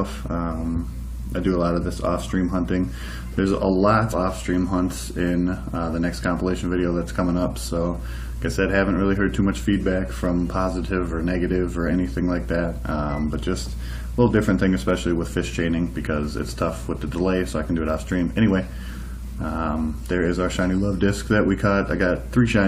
Um, I do a lot of this off-stream hunting. There's a lot off-stream hunts in uh, the next compilation video that's coming up. So, like I said, haven't really heard too much feedback from positive or negative or anything like that. Um, but just a little different thing, especially with fish chaining because it's tough with the delay. So I can do it off-stream anyway. Um, there is our shiny Luvdisc that we caught. I got three shinies